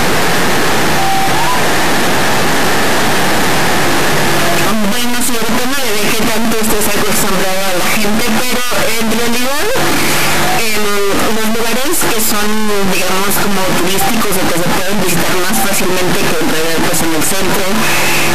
Bueno, sí, depende de, de qué tanto estés acostumbrado a la gente, pero en realidad Em, los lugares que son, digamos, como turísticos o que se pueden visitar más fácilmente que en realidad pues son el centro,